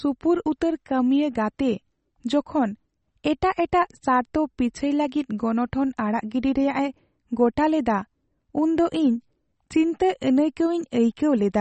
ᱥᱩᱯᱩᱨ ᱩᱛᱟᱹᱨ ᱠᱟᱹᱢᱤᱭᱟᱹ ᱜᱟᱛᱮ ᱡᱚᱠᱷᱚᱱ ᱮᱴᱟᱜ ᱮᱴᱟᱜ ᱥᱟᱨᱛᱷᱚ ᱯᱤᱪᱷᱟᱹᱭ ᱞᱟᱹᱜᱤᱫ ᱜᱚᱱᱚᱴᱷᱚᱱ ᱟᱲᱟᱜ ᱜᱤᱰᱤ ᱨᱮᱭᱟᱜᱼᱮ ᱜᱚᱴᱟ ᱞᱮᱫᱟ ᱩᱱᱫᱚ ᱤᱧ ᱪᱤᱱᱛᱟᱹ ᱟᱹᱱᱟᱹᱭᱠᱟᱹᱣᱤᱧ ᱟᱹᱭᱠᱟᱹᱣ ᱞᱮᱫᱟ